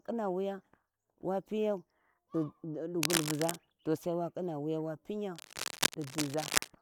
kina wuya pinyau di gurbuza to sai wa kina wuya wa pinyau didiza